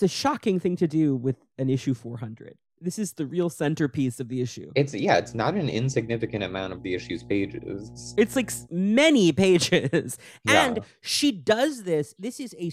a shocking thing to do with an issue 400 this is the real centerpiece of the issue. It's yeah, it's not an insignificant amount of the issue's pages. It's like many pages. Yeah. And she does this. This is a